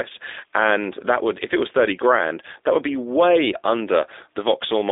US, and that would, if it was 30 grand, that would be way under the Vauxhall